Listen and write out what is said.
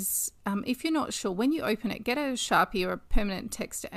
um, if you're not sure, when you open it, get a Sharpie or a permanent texter and